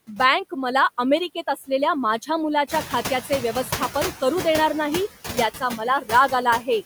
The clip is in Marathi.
बँक मला अमेरिकेत असलेल्या माझ्या मुलाच्या खात्याचे व्यवस्थापन करू देणार नाही, याचा मला राग आला आहे.